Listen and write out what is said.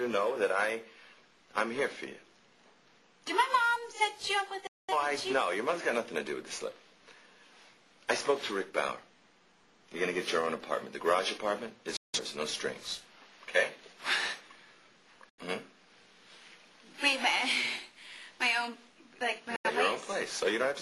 to know that I, I'm here for you. Did my mom set you up with I, she... no, your mother's got nothing to do with this, slip. I spoke to Rick Bauer. You're going to get your own apartment. The garage apartment is yours, no strings. Okay? Mm-hmm. Wait, my, my own, like, my yeah, place? Yeah, your own place. So you don't have to